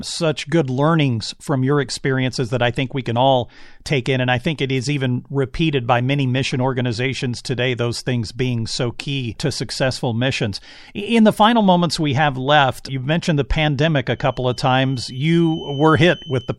such good learnings from your experiences that I think we can all take in and I think it is even repeated by many mission organizations today those things being so key to successful missions. In the final moments we have left, you've mentioned the pandemic a couple of times. You were hit with the